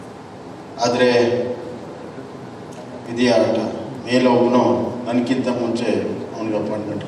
ಆದರೆ ಇದೆಯಾ ಆಟ ಮೇಲೆ ಒಬ್ಬನು ನನಗಿಂತ ಮುಂಚೆ ಅವನಿಗೆ ಅಪಾಯಿಂಟ್ಮೆಂಟ್